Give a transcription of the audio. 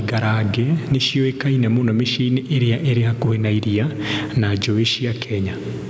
ngarange nĩcioĩkaine mũno mĩciĩ-inĩ ĩrĩa ĩrĩ hakuhĩ na iria na njũũĩ cia Kenya.